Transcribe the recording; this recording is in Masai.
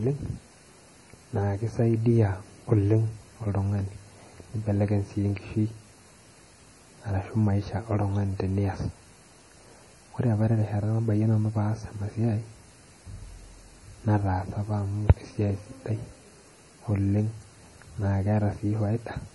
oleng' naa kisaidia oleng' oltung'ani.